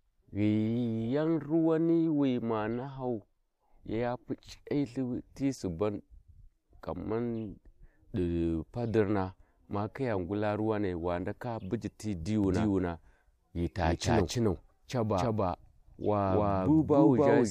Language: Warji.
﻿Ghi yau ruwani wi ma nahau ya puc’I ihi ti suban kamau di padirna ma kiya ngula rawanai ma buji ti dijuna ghi ta cinan taba wabu bawu zhayi